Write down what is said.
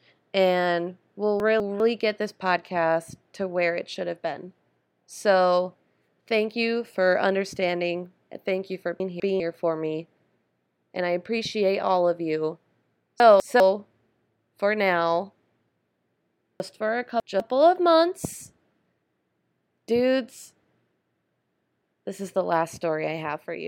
And we'll really get this podcast to where it should have been. So, thank you for understanding. Thank you for being here for me. And I appreciate all of you. So, for now, just for a couple of months, dudes, this is the last story I have for